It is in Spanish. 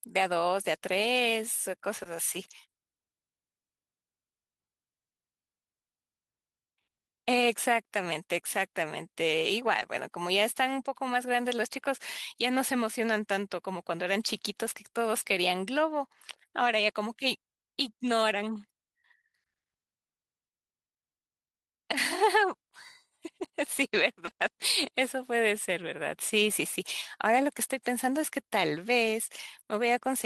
de a dos, de a tres, cosas así. Exactamente, exactamente. Igual, bueno, como ya están un poco más grandes los chicos, ya no se emocionan tanto como cuando eran chiquitos que todos querían globo. Ahora ya como que ignoran. Sí, ¿verdad? Eso puede ser, ¿verdad? Sí, sí, sí. Ahora lo que estoy pensando es que tal vez me voy a conseguir